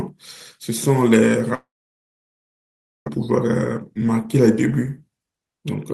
Ce sont les pouvoir euh, marquer les deux buts. Donc,